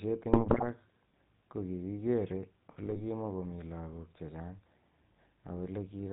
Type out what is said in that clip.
ing parak ko kikikeree ole kimogomii lakok chechang ak ole ki